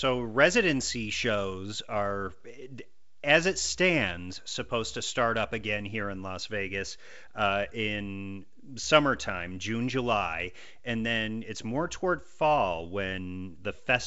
So residency shows are, as it stands, supposed to start up again here in Las Vegas uh, in summertime, June, July. And then it's more toward fall when the